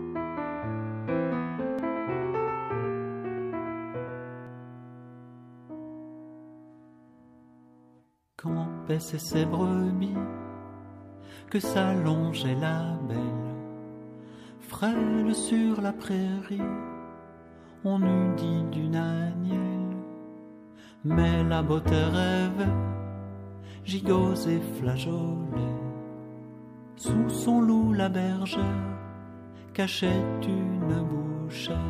quand baissait ses brebis, que s'allongeait la belle, frêle sur la prairie, on eût dit d'une agnelle, mais la beauté rêvait, Gigose et flageolait, sous son loup la bergère cachait une bouche,